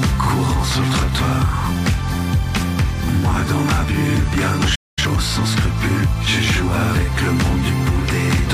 sans scrupule, je joue avec le monde du bout.